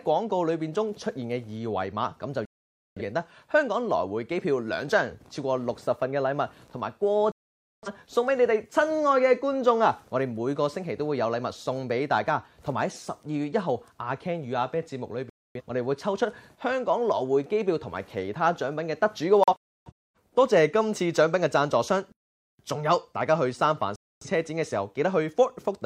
广告里边中出现嘅二维码，咁就赢得香港来回机票两张、超过六十份嘅礼物同埋过品，送俾你哋亲爱嘅观众啊！我哋每个星期都会有礼物送俾大家，同埋喺十二月一号阿 Ken 与阿 Bet 节目里边我哋会抽出香港来回机票同埋其他奖品嘅得主嘅。多谢今次奖品嘅赞助商，仲有大家去三藩车展嘅时候，记得去福特福特